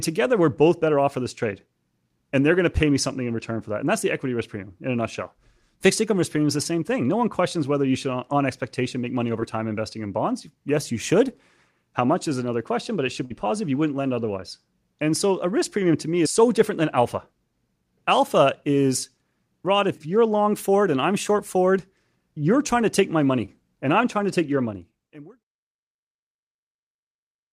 together, we're both better off for this trade. And they're going to pay me something in return for that. And that's the equity risk premium in a nutshell. Fixed income risk premium is the same thing. No one questions whether you should, on expectation, make money over time investing in bonds. Yes, you should. How much is another question, but it should be positive. You wouldn't lend otherwise. And so a risk premium to me is so different than alpha. Alpha is, Rod, if you're long forward and I'm short forward, you're trying to take my money and I'm trying to take your money and we're going at it and it's very very hard to pry money out